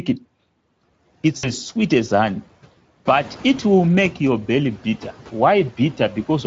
it, it's as sweet as honey. But it will make your belly bitter. Why bitter? Because